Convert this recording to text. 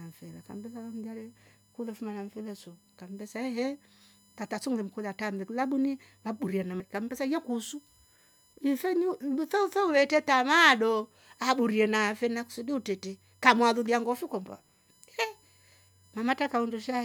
mfele kambesa mlya le niku ulefuma namfele su ngammbesa ehe tata su ngile mkolya etramle kilabuni aliburia na kammbesa yekuhusu ife nfe ute tamaa do aburie naafe nakusudi utretre kamualulia ngofi kwamba he! Umatra kaundusha